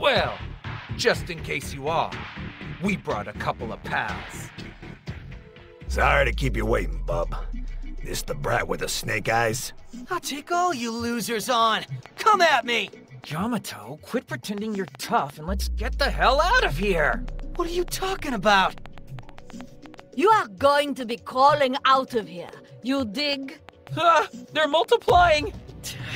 Well, just in case you are, we brought a couple of pals. Sorry to keep you waiting, bub. This the brat with the snake eyes? I'll take all you losers on! Come at me! Yamato, quit pretending you're tough and let's get the hell out of here! What are you talking about? You are going to be calling out of here, you dig? Ah, they're multiplying!